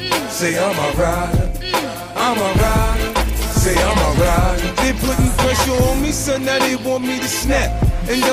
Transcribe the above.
say I'm a rider. I'm a rider, say I'm a rider. They putting pressure on me, son, now they want me to snap. End up